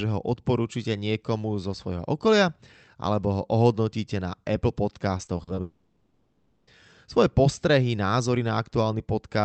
že ho odporúčite niekomu zo svojho okolia alebo ho ohodnotíte na Apple Podcastoch, veľmi Svoje postrehy, názory na aktuálny podcast